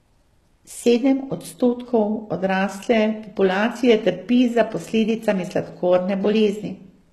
Sedem odstotkov odrasle populacije trpi za posledicami sladkorne bolezni.